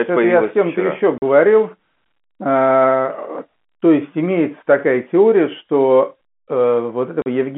это, это я с кем-то еще говорил. А, то есть имеется такая теория, что Э, вот этого Евгения